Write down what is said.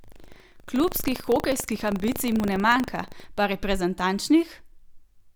Klubskih hokejskih ambicij mu ne manjka, pa reprezentančnih?